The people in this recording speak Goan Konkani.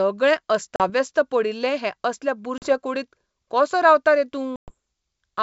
सगळें अस्ताव्यस्त पडिल्ले हे असले बुरशे कुडींत कसो रावता रे तूं?